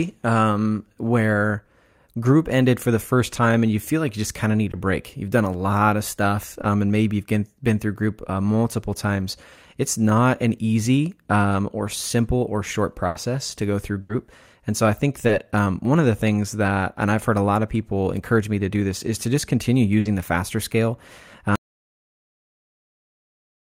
um, where group ended for the first time and you feel like you just kind of need a break. You've done a lot of stuff um, and maybe you've been through group uh, multiple times. It's not an easy um, or simple or short process to go through group. And so I think that um, one of the things that, and I've heard a lot of people encourage me to do this, is to just continue using the faster scale. that